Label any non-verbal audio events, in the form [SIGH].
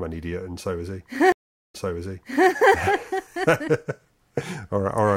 an idiot, and so is he. [LAUGHS] [LAUGHS] or, or,